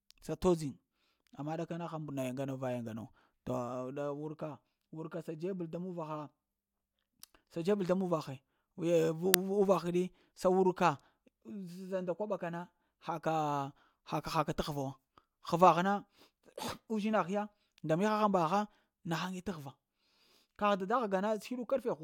sa todz yiŋ, amma ɗaka na həmb bayiŋ vaya ŋgana va ya wo, to a wurka, wurka sa dzebəl da muvahaha, sa dzebəl da muvahe, eh-muvagh kəɗi sa wurka? Sa nda kwaɓa kana, haka, haka t'ghva wa ghvagh na uzhinah ya nda mihaŋ baha na haŋe t'ghva, kagh dada həga na t'sluɗuk karge